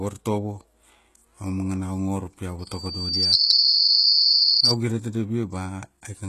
vartovo, iau mangana ongor pi iau vatokodo diat. Iau gire tadavia ba, aika